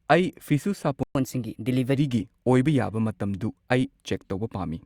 ꯑꯩ ꯐꯤꯁꯨ ꯁꯥꯄꯣꯟꯁꯤꯡꯒꯤ ꯗꯤꯂꯤꯚꯔꯤꯒꯤ ꯑꯣꯏꯕ ꯌꯥꯕ ꯃꯇꯝꯗꯨ ꯑꯩ ꯆꯦꯛ ꯇꯧꯕ ꯄꯥꯝꯃꯤ